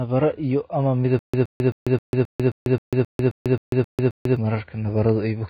Nabarro iyo/ama midab marka nabaradu ay